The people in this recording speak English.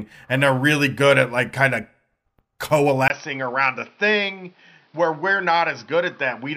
and they're really good at like kind of coalescing around a thing where we're not as good at that we